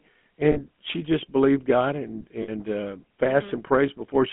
And she just believed God and and uh, fasts mm-hmm. and prays before she